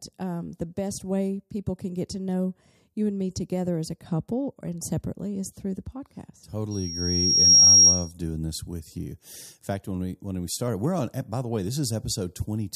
um, the best way people can get to know you and me together as a couple and separately is through the podcast. Totally agree, and I love doing this with you. In fact, when we when we started, we're on. By the way, this is episode twenty